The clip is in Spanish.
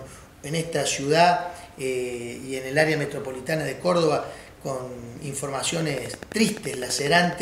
en esta ciudad eh, y en el área metropolitana de Córdoba, con informaciones tristes, lacerantes,